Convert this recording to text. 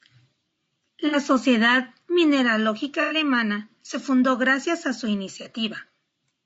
La Sociedad Mineralógica Alemana se fundó gracias a su iniciativa.